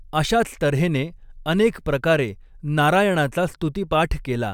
अशाच तर्हेने अनेक प्रकारे नारायणाचा स्तुतिपाठ केला.